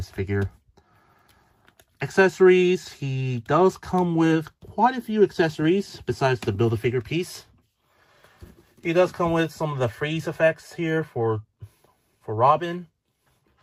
this figure. Accessories, he does come with quite a few accessories besides the Build-A-Figure piece. He does come with some of the freeze effects here for, for Robin.